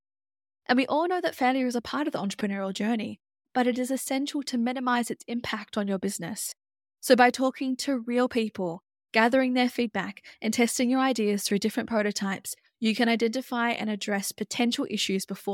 And we all know that failure is a part of the entrepreneurial journey, but it is essential to minimize its impact on your business. So, by talking to real people, gathering their feedback, and testing your ideas through different prototypes, you can identify and address potential issues before